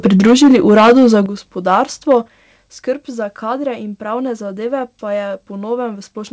pridružili uradu za gospodarstvo, skrb za kadre in pravne zadeve pa je po novem v splošnem